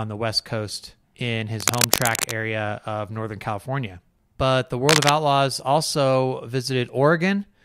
the West Coast in his home track area of Northern California. But the World of Outlaws also visited Oregon,